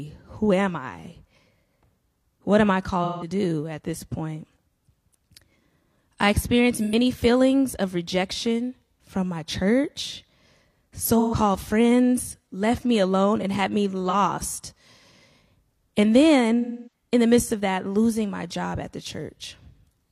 Who am I? What am I called do at this point? I experienced many feelings of rejection from my church. So called friends left me alone and had me lost. And then, in the midst of that, losing my job at the church.